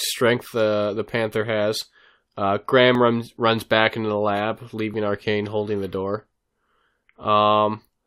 strength the the Panther has, uh, Graham runs runs back into the lab, leaving Arcane holding the door. Um,